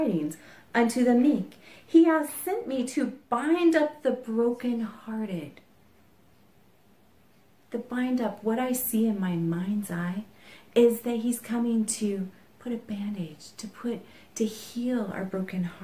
tidings unto the meek. He hath sent me to bind up the brokenhearted. The bind up, what I see in my mind's eye is that he's coming to put a bandage, to put, to heal our broken